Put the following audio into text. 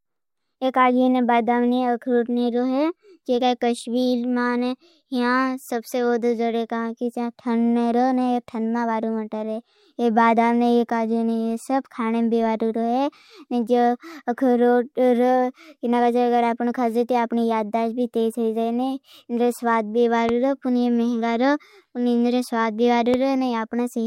इनकाजियों ने बादाम ने अहुलू ने रहे। जो ऐके कश्वीर मा ने इहां सबसे उदद जड़े गां की ज़हां थनने रहै। और थनमा बारे मता रहै। ये बादाम ने एकाजियों ने ये सब खाने में बेवारे रहे उछ अखलू रहे। केना काज अगर आपना खाजे। ते आपने याधाज भी तेस है। जाएने इन्हेर स्वाद बेवारो रो। पूनिय महींगा रो पूनिय इन्हेर श्वाद बेवारो रो। ना आपना